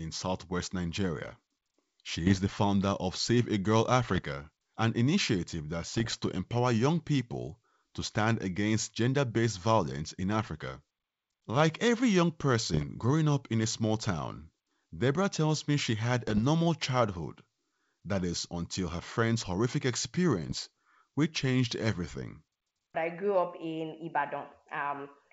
in southwest Nigeria. She is the founder of Save a Girl Africa, an initiative that seeks to empower young people to stand against gender based violence in Africa. Like every young person growing up in a small town, Deborah tells me she had a normal childhood. That is, until her friend's horrific experience, which changed everything. I grew up in Ibadan. Um,